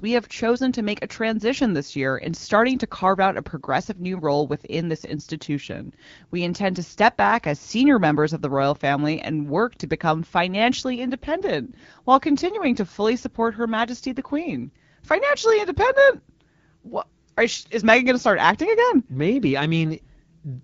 we have chosen to make a transition this year in starting to carve out a progressive new role within this institution. We intend to step back as senior members of the royal family and work to become financially independent while continuing to fully support Her Majesty the Queen. Financially independent? What? is Meghan going to start acting again? Maybe. I mean,